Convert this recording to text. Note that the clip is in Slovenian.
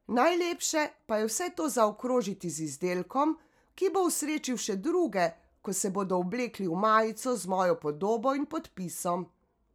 Najlepše pa je vse to zaokrožiti z izdelkom, ki bo osrečil še druge, ko se bodo oblekli v majico z mojo podobo in podpisom.